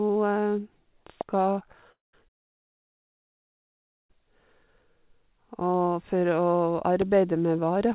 Hun skal og for å arbeide med